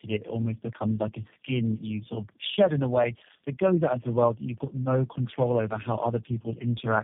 it, it almost becomes like a skin that you've sort of shed in a way that goes out into the world that you've got no control over how other people interact